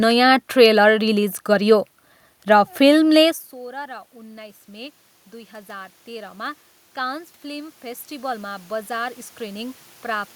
नयाँ trailer release गरियो र फिल्मले सोह्र र उन्नाइस मे दुई हजार तेह्रमा कान्स फिल्म फेस्टिभलमा बजार स्क्रिनिङ प्राप्त